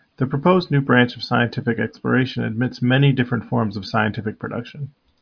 The proposed new branch of scientific exploration admits many different forms of scientific production.